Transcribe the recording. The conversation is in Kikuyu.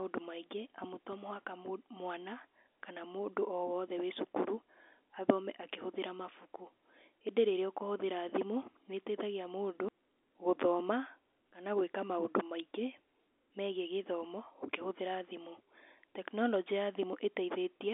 maũndũ maingĩ amu to mũhaka mwana kana mũndũ o wothe wĩ cukuru, athome akĩhũthĩra mabuku, ĩndĩ rĩrĩa ũkũhũthĩra thimũ, nĩ ĩteithagia mũndũ gũthoma kana gwĩka maũndũ maingĩ, megiĩ gĩthomo ũkĩhũthĩra thimũ. Tekinoronjĩ ya thimũ ĩteithĩtie